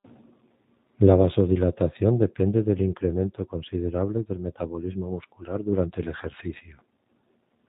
La vasodilatación depende del incremento considerable del metabolismo muscular durante el ejercicio.